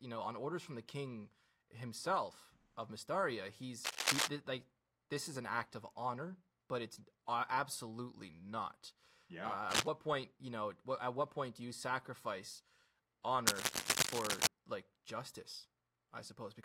you know, on orders from the king himself of Mystarria. he's he th- like this is an act of honor, but it's uh, absolutely not. Yeah. Uh, at what point you know? at what point do you sacrifice honor for like justice? I suppose